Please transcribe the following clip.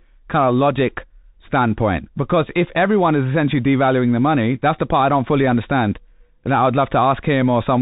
kind of logic standpoint. Because if everyone is essentially devaluing the money, that's the part I don't fully understand. And I would love to ask him or